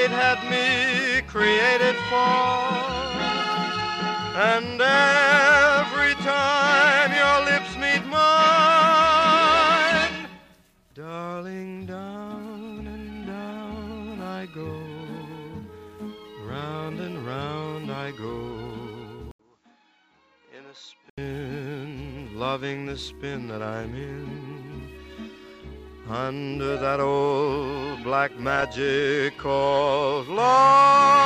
had me created for. And every time your lips meet mine, darling, down and down I go, round and round I go in a spin, loving the spin that I'm in. Under that old black magic called love.